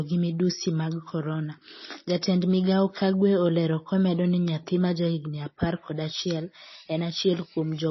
gi midhusi mag korona. Jatend migao Kagwe olero komedo ni nyathi ma jahigni apar kod achiel en achiel kuom jok